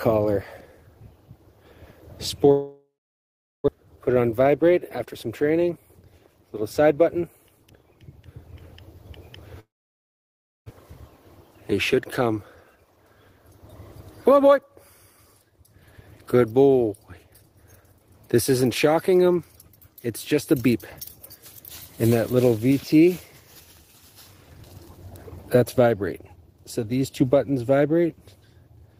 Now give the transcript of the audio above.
e-collar SportDOG. Put it on vibrate after some training, little side button. He should come. Come on, boy. Good boy. This isn't shocking him. It's just a beep. And that little VT, that's vibrate. So these two buttons vibrate.